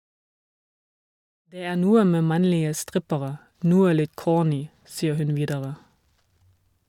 - Det er noe med mannlige strippere, noe litt kårny, sier hun videre.